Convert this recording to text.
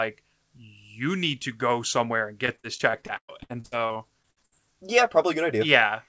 like, you need to go somewhere and get this checked out. And so Yeah, probably good idea. Yeah.